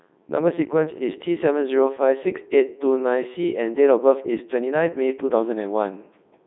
number sequence is T seven zero five six eight two nine C and date of birth is twenty nine May two thousand and one